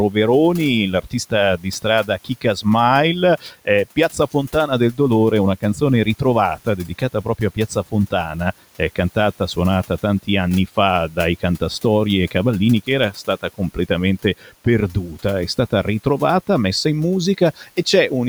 Roveroni, l'artista di strada Kika Smile, eh, Piazza Fontana del Dolore, una canzone ritrovata dedicata proprio a Piazza Fontana, eh, cantata, suonata tanti anni fa dai cantastorie e cavallini, che era stata completamente perduta, è stata ritrovata, messa in musica e c'è un